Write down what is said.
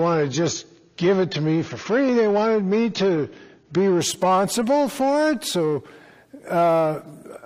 want to just give it to me for free. They wanted me to be responsible for it, so uh,